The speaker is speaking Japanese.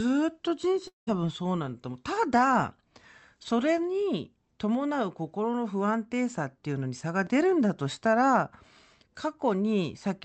ずっと人生多分そうなんだと思う。ただ、それに伴う心の不安定さっていうのに差が出るんだとしたら、過去にさっき